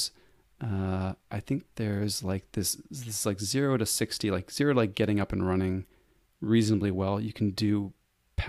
uh, I think there's like this this like zero to sixty, like zero like getting up and running reasonably well. You can do